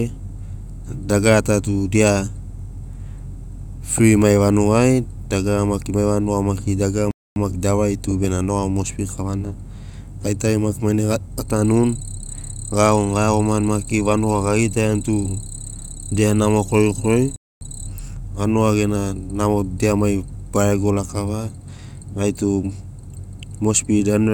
dagarata tu dia fri mai vanugai dagara maki mai vanugai maki dagara maki davari tu bena noga mosbi kavana gai tari maki mainai ga tanuni ga iagoni ga iagomani maki vanuga ga gitaiani tu dia namo korikori vanuga gena namo dia mai barego lakava gaitu mosbi danuri